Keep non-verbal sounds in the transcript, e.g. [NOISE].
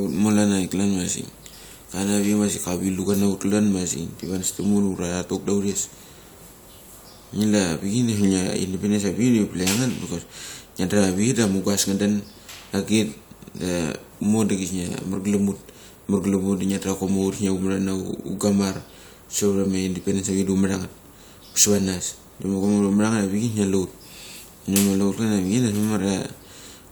hutmo klan avik klan masik avilucha na hut klan masik tivanastem hut ura tatok da huras. Ngi la avichei kisnia indipendens a bichei [NOISE] huplenanget ngiandra avik amungkas ngaden agitda mo da kisnia hamarchalan hut. Marglem hut ngiadra koma hut, kisnia humarana hugamar sa hura indipendens ia humaranget savanas. Da humaranget avichei ngia lu tiut pe ma kulehut klan avicheida ambas mamar ia